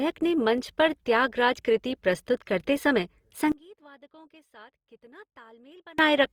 गायक ने मंच पर त्यागराज कृति प्रस्तुत करते समय संगीत वादकों के साथ कितना ताल मेल बनाए